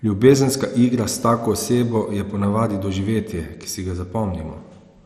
Ljubezenska igra s tako osebo je po navadi doživetje, ki si ga zapomnimo.